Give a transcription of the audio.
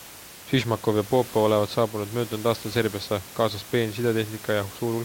Šišmakov ja Popov olevat saabunud möödunud aastal Serbiasse, kaasas peen sidetehnika ja suur